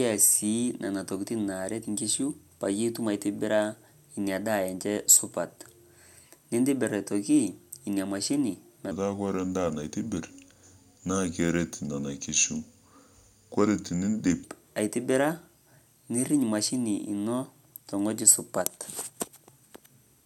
sii nenia ntokitin naaret nkishuu paye ituum aitibiraa enia endaa enchee supaat. Nintibiir atooki enia mashini metaa kore ndaa naitibiir naa kereet nenaa nkishuu. Kore tiniidip aitibiraa niiriiny emashini enoo to ng'ojii supaat.